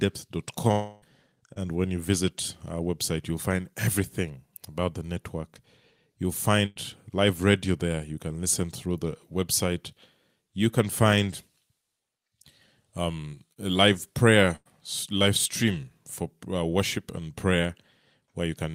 BibleInDepth.com. And when you visit our website, you'll find everything about the network. You'll find live radio there. You can listen through the website. You can find um, a live prayer, live stream for uh, worship and prayer, where you can